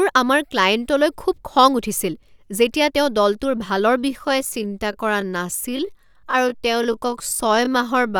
আমাৰ ক্লায়েণ্টলৈ খুব খং উঠিছিল যেতিয়া তেওঁ দলটোৰ ভালৰ বিষয়ে চিন্তা কৰা নাছিল আৰু তেওঁলোকক ছয় মাহৰ